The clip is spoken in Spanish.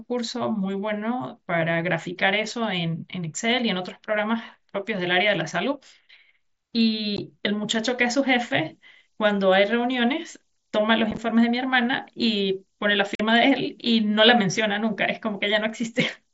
curso muy bueno para graficar eso en, en Excel y en otros programas propios del área de la salud. Y el muchacho que es su jefe, cuando hay reuniones, toma los informes de mi hermana y pone la firma de él y no la menciona nunca. Es como que ella no existe.